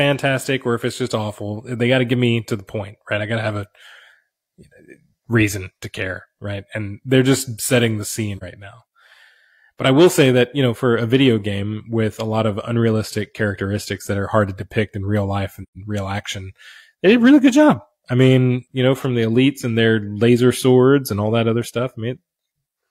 fantastic or if it's just awful. They got to get me to the point, right? I got to have a reason to care, right? And they're just setting the scene right now. But I will say that you know, for a video game with a lot of unrealistic characteristics that are hard to depict in real life and real action, they did a really good job. I mean, you know, from the elites and their laser swords and all that other stuff. I mean,